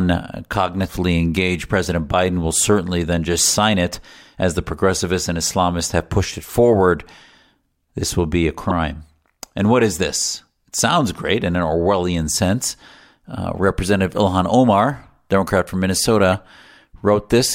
cognitively engaged President Biden will certainly then just sign it as the progressivists and Islamists have pushed it forward. This will be a crime. And what is this? It sounds great in an Orwellian sense. Uh, Representative Ilhan Omar, Democrat from Minnesota, wrote this